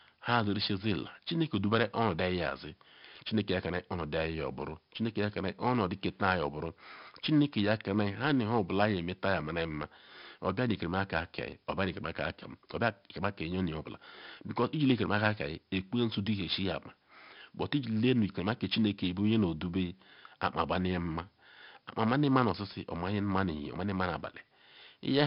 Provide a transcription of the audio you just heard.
nha zirisi zila chineke yodubera kpo onodeyi nyoburu chineke yakani kpo onodi ke taan nyo buru chineke yakana nha nunha obula aya metaa yoburu nyamani nma obia ma ikerima aka keyi obia ikerima akakem obia ma ikerima aka ne nye nu nye obula because ijile ikerima akakeyi ekwesi duhesi akpa but jile nu ike rima aka ke chineke bu nye nu odube akpa mani nma akpa mani nma nu oshishi akpa mani nma nu ehehen akpa mani nma nu abali, nyanaya